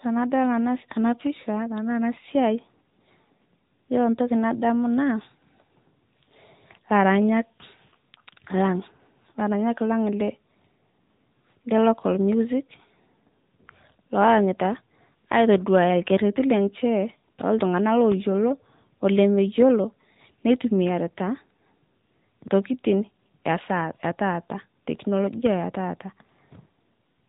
Tanadol ana si ana pisha tana ana siai, yiolo ntoki nadamu naa, laranyak lang', laranyak lang' le le local music ,looranyita aitodowaya lkereti lenche to ltung'ana looyuolo ole meyuolo, netumiarita ntokitin esa etaata teknolojia etaata